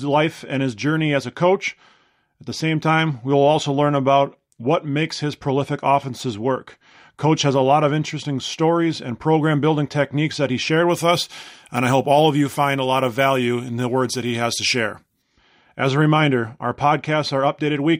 life and his journey as a coach. At the same time, we will also learn about what makes his prolific offenses work. Coach has a lot of interesting stories and program building techniques that he shared with us, and I hope all of you find a lot of value in the words that he has to share. As a reminder, our podcasts are updated